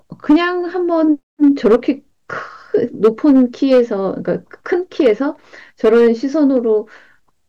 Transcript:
그냥 한번 저렇게 크, 높은 키에서, 그러니까 큰 키에서 저런 시선으로